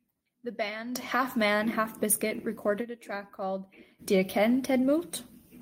The band Half Man Half Biscuit recorded a track called 'Do y'ken Ted Moult?